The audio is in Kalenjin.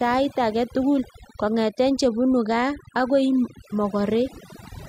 sait age tugul kongetee chepunuu gaa akoi magorek